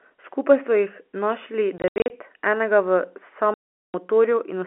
Skupaj so jih našli devet, enega v samem motorju in